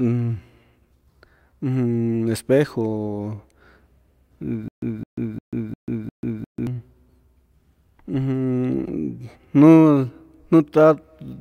un un espejo, ujun nuu nunda